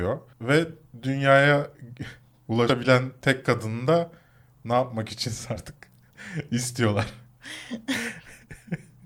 Ve dünyaya ulaşabilen tek kadını da ne yapmak içinse artık istiyorlar.